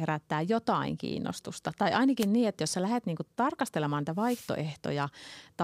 herättää jotain kiinnostusta. Tai ainakin niin, että jos sä lähdet niinku tarkastelemaan niitä vaihtoehtoja